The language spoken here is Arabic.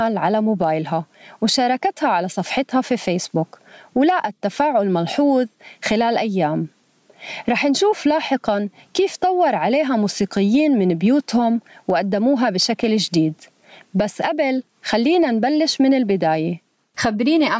على موبايلها وشاركتها على صفحتها في فيسبوك ولاقت تفاعل ملحوظ خلال أيام رح نشوف لاحقاً كيف طور عليها موسيقيين من بيوتهم وقدموها بشكل جديد بس قبل خلينا نبلش من البداية خبريني